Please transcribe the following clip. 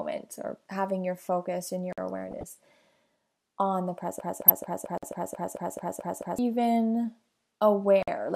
moment or having your focus and your awareness on the present even aware?